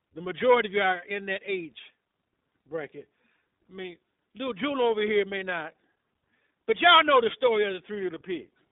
the majority of you are in that age bracket. I mean, little Jewel over here may not, but y'all know the story of the Three Little Pigs.